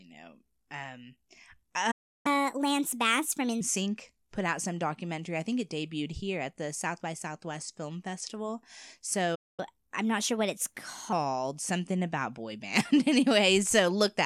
know. Um uh Lance Bass from NSYNC put out some documentary. I think it debuted here at the South by Southwest Film Festival. So I'm not sure what it's called, something about boy band. anyway, so look